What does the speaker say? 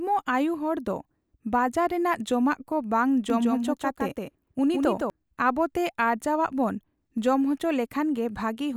ᱟᱭᱩᱦᱚᱲᱫᱚ ᱵᱟᱡᱟᱨ ᱨᱮᱱᱟᱜ ᱡᱚᱢᱟᱜᱠᱚ ᱵᱟᱝ ᱡᱚᱢ ᱚᱪᱚ ᱠᱟᱛᱮᱜ ᱩᱱᱤᱫᱚ ᱟᱵᱚᱛᱮ ᱟᱨᱡᱟᱣᱟᱜ ᱵᱚᱱ ᱡᱚᱢ ᱚᱪᱚ ᱞᱮᱠᱷᱟᱱᱜᱮ ᱵᱷᱟᱜᱤ